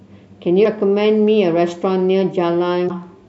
can you recommend me a restaurant near Jalan